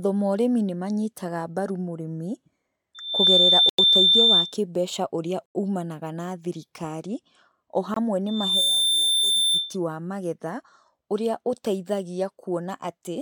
ma ũrĩmi nĩmanyitaga mbaru mũrĩmi, kũgerera ũteithio wa kĩmbeca ũrĩa ũmanaga na thirikari, o hamwe nĩmaheagwo ũrigiti wa magetha, ũrĩa ũteithagia kuona atĩ,